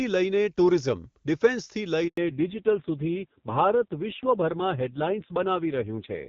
લઈને ટૂરિઝમ, ડિફેન્સથી લઈને ડિજિટલ સુધી, ભારત વિશ્વભરમાં હેડલાઇન્સ બનાવી રહ્યું છે.